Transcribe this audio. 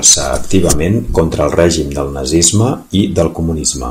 activament contra el règim del nazisme i del comunisme.